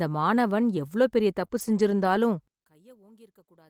மாணவன் எவ்ளோ பெரிய தப்பு செஞ்சுருந்தாலும் கைய ஓங்கிருக்கக் கூடாது.